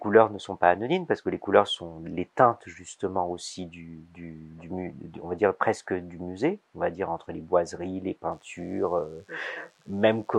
couleurs ne sont pas anonymes, parce que les couleurs sont les teintes justement aussi du, du, on va dire presque du musée, on va dire entre les boiseries, les peintures, euh, même